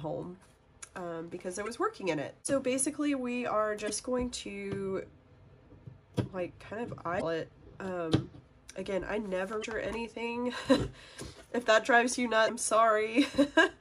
home. Um, because I was working in it. So basically we are just going to like kind of eyeball it um, again, I never measure anything. if that drives you nuts, I'm sorry.